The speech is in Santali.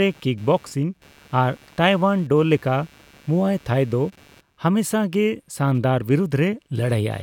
ᱠᱤᱠᱵᱚᱠᱥᱤᱝ ᱟᱨ ᱛᱟᱭ ᱠᱚᱣᱚᱱ ᱰᱳ ᱞᱮᱠᱟ ᱢᱩᱣᱟᱭ ᱛᱷᱟᱭ ᱫᱚ ᱦᱟᱢᱮᱥᱟ ᱜᱮ ᱥᱟᱱᱫᱟᱨ ᱵᱤᱨᱩᱫᱷ ᱨᱮ ᱞᱟᱹᱲᱦᱟᱹᱭ ᱟᱭ